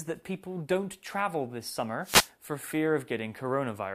that people don't travel this summer for fear of getting coronavirus.